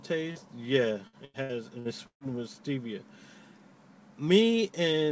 aftertaste. Yeah, it has, and it's sweetened with stevia. Me and